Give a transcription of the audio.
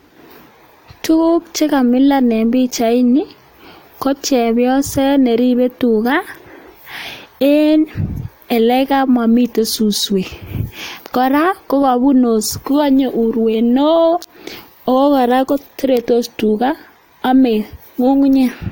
Tuguk che kamilan en pichaini ko chepyoset ne ribe tuga en ele kamomiten suswek. Kora kogabun osnet, koganyo urwet neo! Ago kora ko seretos tuga ame ng'ung'unyek.